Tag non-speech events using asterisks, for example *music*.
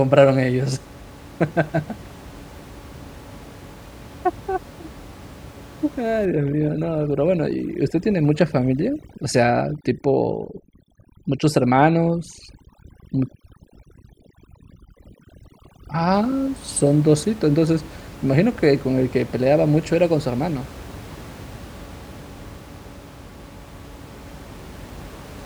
compraron ellos. *laughs* Ay, Dios mío, no, pero bueno, ¿y usted tiene mucha familia? O sea, tipo, muchos hermanos. mu- Ah, son dositos. Entonces, imagino que con el que peleaba mucho era con su hermano.